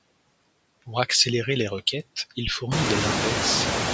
Pour accélérer les requêtes, il fournit des index, y